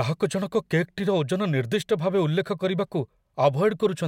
ଗ୍ରାହକଜଣକ କେକ୍‌ଟିର ଓଜନ ନିର୍ଦ୍ଦିଷ୍ଟ ଭାବେ ଉଲ୍ଲେଖ କରିବାକୁ ଆଭଏଡ଼୍ କରୁଛନ୍ତି।